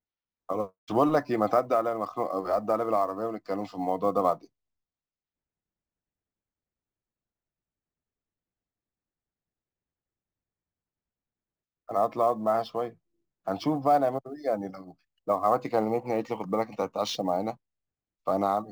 خلاص بقول لك ايه ما تعدي عليا أنا مخنوق او عدي عليا بالعربيه ونتكلم في الموضوع ده بعدين انا هطلع اقعد معاها شويه هنشوف بقى نعمله ايه يعني لو لو حماتي كلمتني قالت لي خد بالك انت هتتعشى معانا فانا عامل